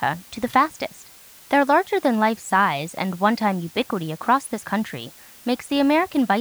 to the fastest. Their larger than life size and one time ubiquity across this country makes the American